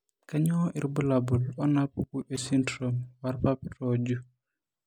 Kainyio irbulabul onaapuku esindirom oorpapit ooju?